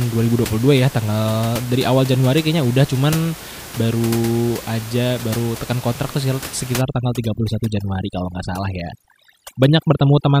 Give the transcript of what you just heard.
2022 ya tanggal dari awal Januari kayaknya udah cuman baru aja baru tekan kontrak tuh sekitar tanggal 31 Januari kalau nggak salah ya banyak bertemu